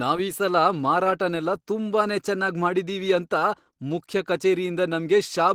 ನಾವೀಸಲ ಮಾರಾಟನೆಲ್ಲ ತುಂಬಾನೇ ಚೆನ್ನಾಗ್ ಮಾಡಿದೀವಿ ಅಂತ ಮುಖ್ಯ ಕಚೇರಿಯಿಂದ ನಮ್ಗೆ